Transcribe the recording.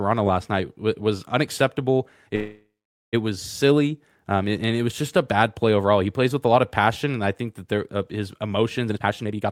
Toronto last night w- was unacceptable. It was silly. Um, and it was just a bad play overall. He plays with a lot of passion, and I think that there, uh, his emotions and his passion maybe got